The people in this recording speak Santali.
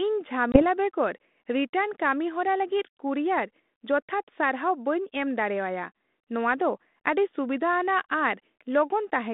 ᱤᱧ ᱡᱷᱟᱢᱮᱞᱟ ᱵᱮᱜᱚᱨ ᱨᱤᱴᱟᱨᱱ ᱠᱟᱹᱢᱤ ᱦᱚᱨᱟ ᱞᱟᱹᱜᱤᱫ ᱠᱩᱨᱤᱭᱟᱨ ᱡᱚᱛᱷᱟᱛ ᱥᱟᱨᱦᱟᱣ ᱵᱟᱹᱧ ᱮᱢ ᱫᱟᱲᱮ ᱟᱭᱟ ; ᱱᱚᱶᱟ ᱫᱚ ᱟᱹᱰᱤ ᱥᱩᱵᱤᱫᱷᱟ ᱟᱱᱟᱜ ᱟᱨ ᱞᱚᱜᱚᱱ